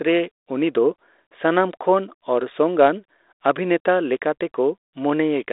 ᱨᱮ ᱩᱱᱤ ᱫᱚ ᱥᱟᱱᱟᱢ ᱠᱷᱚᱱ ᱚᱨᱥᱚᱝᱟᱱ ᱚᱣᱤᱱᱮᱛᱟ ᱞᱮᱠᱟ ᱛᱮ ᱠᱚ ᱢᱚᱱᱮᱭᱮ